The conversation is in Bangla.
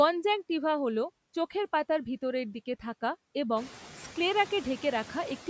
কনজাংক্টিভা হল চোখের পাতার ভিতরের দিকে থাকা এবং স্ক্লেরাকে ঢেকে রাখা একটি